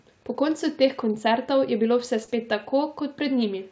Po koncu teh koncertov je bilo vse spet tako, kot pred njimi.